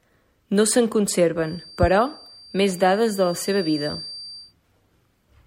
No se'n conserven, però, més dades de la seva vida.